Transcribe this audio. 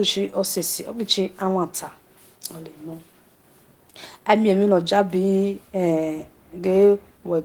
shie emiesi-oki shie amhan ta olenor arue mi nor jabi wel